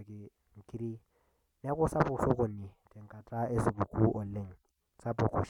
nkiri neeku sapuk sokoni tenkata esupukuu oleng sapuk oshi